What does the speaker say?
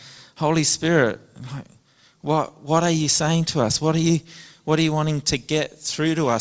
Holy Spirit, what, what are you saying to us? What are you, what are you wanting to get through to us